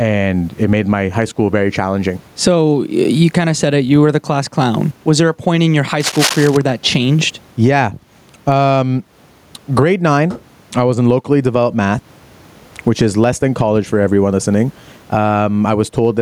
And it made my high school very challenging. So you kind of said it, you were the class clown. Was there a point in your high school career where that changed? Yeah. Um, grade nine, I was in locally developed math, which is less than college for everyone listening. Um, I was told that